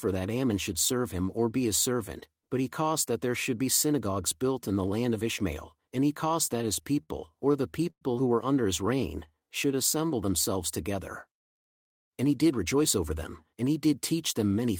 that Ammon should serve him or be his servant, but he caused that there should be synagogues built in the land of Ishmael, and he caused that his people, or the people who were under his reign, should assemble themselves together. And he did rejoice over them, and he did teach them many